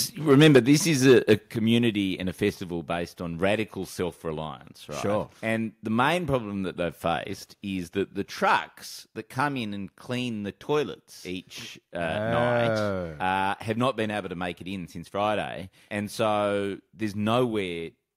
remember this is a, a, community and a festival based on radical self-reliance right sure and the main problem that they've faced is that the trucks that come in and clean the toilets each uh, oh. night uh, have not been able to make it in since friday and so there's nowhere